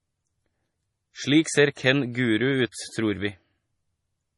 Slik ser Ken Guru ut, tror vi.